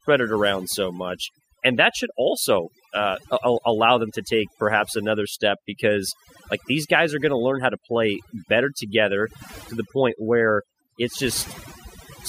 spread it around so much. And that should also uh, allow them to take perhaps another step because like these guys are going to learn how to play better together to the point where it's just